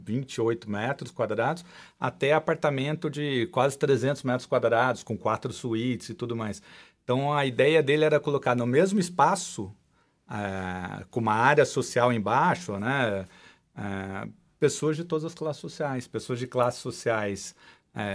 28 metros quadrados, até apartamento de quase 300 metros quadrados, com quatro suítes e tudo mais. Então, a ideia dele era colocar no mesmo espaço, eh, com uma área social embaixo, né? Eh, pessoas de todas as classes sociais, pessoas de classes sociais